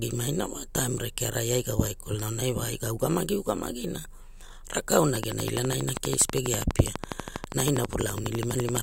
agi maina wa taim rekearai ai ga waikule ne aounai kiana aina class pege apia na aira vulua aunilimalima